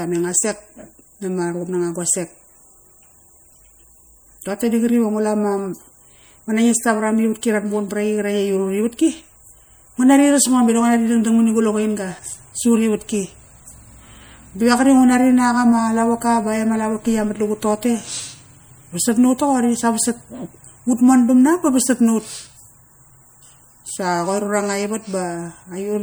sameng asek, memar ivas ngu sameng asek, di ama ruqup nanga gua sek. Roqote di qri va ngu la ma, ma nangista vra mivatki rat muqun varaqi qarekt i aiut urivatki, ngo nari irasngo meda ngo nari dangdang. Bave qri ngu nari nak ama lavoka ba etk ama lavoki ia mat lugut toqote, vasat nut toqori s vasat. Ut mon vamna ba vasat nut. Sa qoir uranga ivat ba aiut